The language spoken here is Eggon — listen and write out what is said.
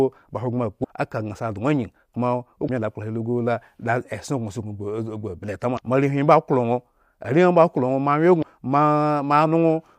ba ahogbren akplo aka gŋo angyi koma ogŋo suknu gbu gbuble tama moarehwin mbo aklo ŋo ma moanoŋ,